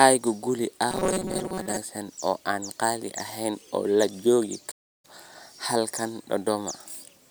guguli, aaway meel wanaagsan oo aan qaali ahayn oo lagu joogi halkan dodoma